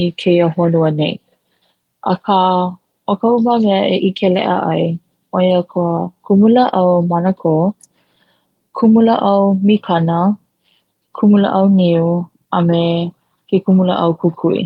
keia honua nei, aka o koʻu mau mea e ʻike leʻa ai ʻoi a ka kumulāʻau manako, kumulāʻau mikana kumulāʻau niu a me ke kumulāʻau kukui,